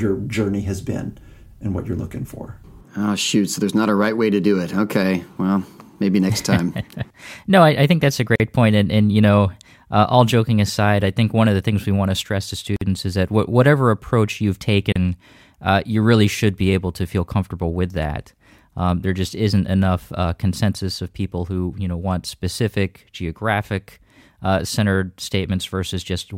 your journey has been and what you're looking for. Oh, shoot. So there's not a right way to do it. Okay. Well, maybe next time. no, I, I, think that's a great point. And, and you know, uh, all joking aside, I think one of the things we want to stress to students is that wh- whatever approach you've taken, uh, you really should be able to feel comfortable with that. Um, there just isn't enough uh, consensus of people who you know want specific geographic uh, centered statements versus just